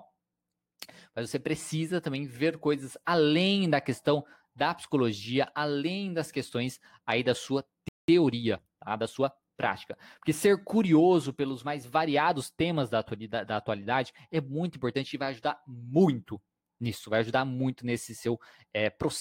mas você precisa também ver coisas além da questão da psicologia, além das questões aí da sua teoria, tá? da sua prática. Porque ser curioso pelos mais variados temas da atualidade, da atualidade é muito importante e vai ajudar muito nisso, vai ajudar muito nesse seu é, processo,